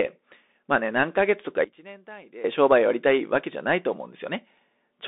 で、まあね、何ヶ月とか1年単位で商売をやりたいわけじゃないと思うんですよね。